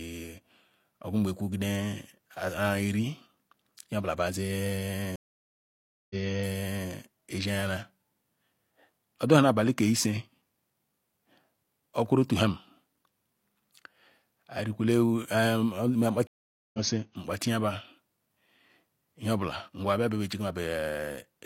ungbz kwugede irk ngz obula barzezie ayara odutara abeh kz isie abarho. ogbor bea zkoro azi nu oro mgbe kwu eri nyi ogbela bar zzzkayara odala abehi ke osisi nkpafaja ba nyz obula beajike ma bea